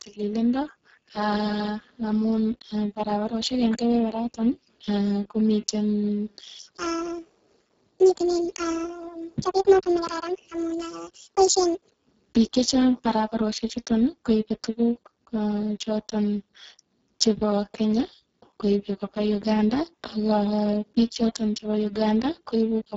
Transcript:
tililindo amun barbaroshek en kepeperwek noton komiten chopet noton nekararan amun boishen piik chechang' barbaroshek chuton koipe tuguk choton chepo Kenya koipe kopaa Uganda ak piik choton chepo Uganda koipu